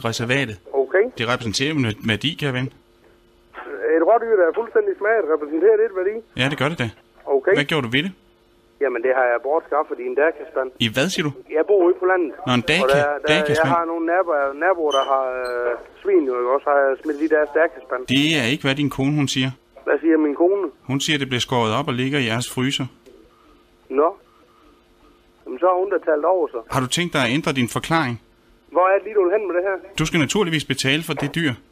Råvildreservatet. Okay. Det repræsenterer en værdi, Kevin. Et rådyr, der er fuldstændig smaget, repræsenterer det et værdi? Ja, det gør det da. Okay. Hvad gjorde du ved det? Jamen, det har jeg bortskaffet i en dækkespand. I hvad, siger du? Jeg bor ude på landet. Nå, en dagka, der, der, Jeg har nogle naboer, naboer der har øh, svin, jo, og også har jeg smidt lige deres dækkespand. Det er ikke, hvad din kone, hun siger. Hvad siger min kone? Hun siger, det bliver skåret op og ligger i jeres fryser. Nå. Jamen, så har hun da talt over sig. Har du tænkt dig at ændre din forklaring? Hvor er det lige, du vil hen med det her? Du skal naturligvis betale for det dyr.